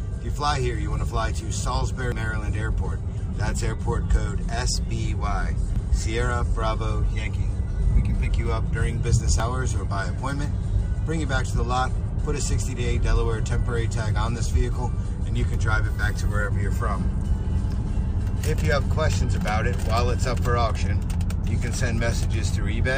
If you fly here, you want to fly to Salisbury, Maryland Airport. That's airport code SBY, Sierra Bravo Yankee. We can pick you up during business hours or by appointment, bring you back to the lot, put a 60 day Delaware temporary tag on this vehicle, and you can drive it back to wherever you're from. If you have questions about it while it's up for auction, you can send messages through eBay.